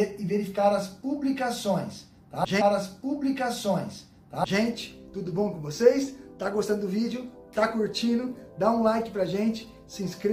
e verificar as publicações. Tá? Gente, tudo bom com vocês? Tá gostando do vídeo? Tá curtindo? Dá um like pra gente, se inscreva